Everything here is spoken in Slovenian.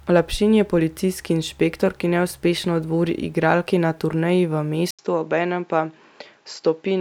Lapšin je policijski inšpektor, ki neuspešno dvori igralki na turneji v mestu, obenem pa stopi